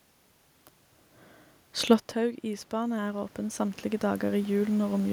Slåtthaug isbane er åpen samtlige dager i julen og